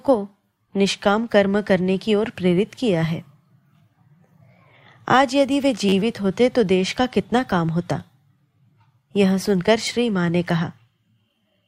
को निष्काम कर्म करने की ओर प्रेरित किया है आज यदि वे जीवित होते तो देश का कितना काम होता यह सुनकर श्री माँ ने कहा